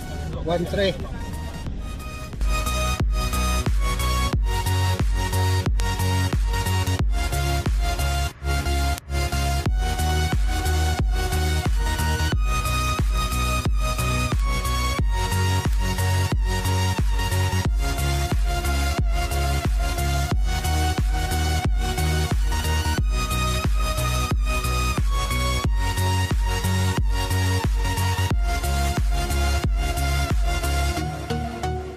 1-3.